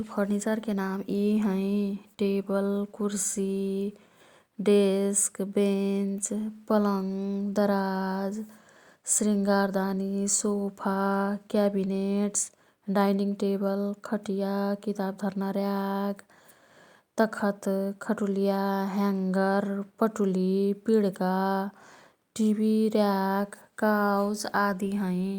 फर्निचरके नाम यी हैं। टेबल, कुर्सी, डेस्क, बेन्च, पलंग, दराज, श्रिंगारदानी, सोफा, क्याबिनेट, डाइनिंग टेबल, खटिया, किताब धर्ना र्याक, तखत, खटुल्या, ह्यांगर, पटुली, पिर्का, टिबी र्याक, काउच आदि।